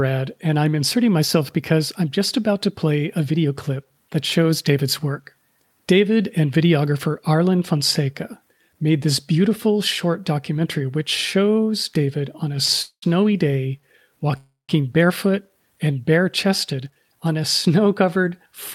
Brad, and I'm inserting myself because I'm just about to play a video clip that shows David's work. David and videographer Arlen Fonseca made this beautiful short documentary which shows David on a snowy day walking barefoot and bare chested on a snow covered,